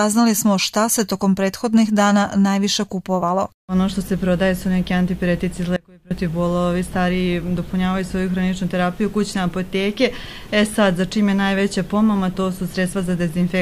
saznali smo šta se tokom prethodnih dana najviše kupovalo. Ono što se prodaje su neki antipiretici, lekovi protiv bola, ovi stariji dopunjavaju svoju hroničnu terapiju, kućne apoteke. E sad, za čim je najveća pomama, to su sredstva za dezinfekciju,